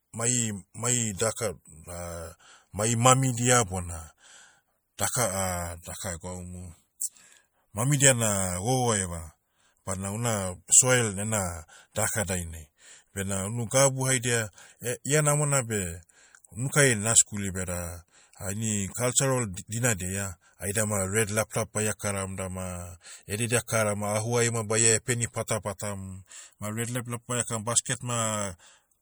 Mai- mai daka, mai mamidia bona, daka daka egwaumu, mamidia na, gogoeva. Badna una, soil ena, dahaka dainai. Bena unu gabu haidia, eh- ianamona beh, unukai naskuli beda, ni cultural, di- dinadia ah, aidama red laplap baia karam dama, ededia kara ma ahuai ma baie peni pata patam. Ma red laplap baia kam basket na,